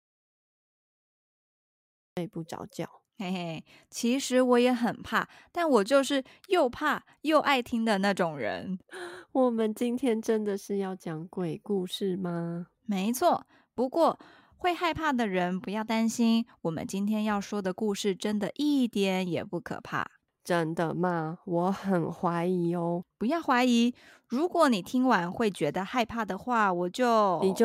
睡不着觉。嘿嘿，其实我也很怕，但我就是又怕又爱听的那种人。我们今天真的是要讲鬼故事吗？没错，不过会害怕的人不要担心，我们今天要说的故事真的一点也不可怕。真的吗？我很怀疑哦。不要怀疑。如果你听完会觉得害怕的话，我就你就